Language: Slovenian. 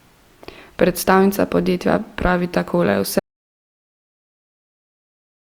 Predstavnica podjetja pravi takole: 'Vse